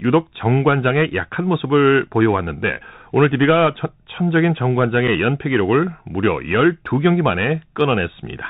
유독 정관장의 약한 모습을 보여왔는데 오늘 DB가 천적인 정관장의 연패 기록을 무려 12경기 만에 끊어냈습니다.